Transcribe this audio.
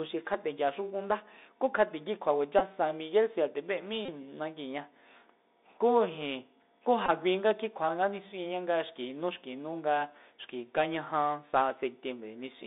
ninguxi kjat'e k'iaxu kunda ku kjat'e ki kjua kuacha san miguel soyaltepe m'í nanguiña ku ijin ku ja k'ui nga ki kjua nga nis'uiña nga xki nu xki nu nga xki kañaja sa setiembre ni